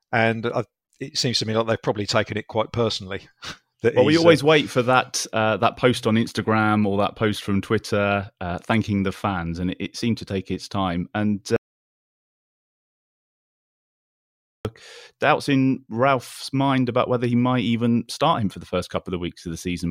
And I, it seems to me like they've probably taken it quite personally. well, we uh always uh, wait for that uh, that post on Instagram or that post from Twitter uh, thanking the fans, and it, it, seemed to take its time. And were doubts in Ralph's mind about whether he might even start him for the first couple of weeks of the season,